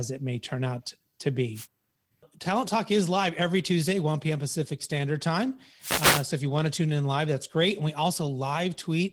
as it may turn out to be. Talent Talk is live every Tuesday, 1 p.m. Pacific Standard Time. Uh, so if you want to tune in live, that's great. And we also live tweet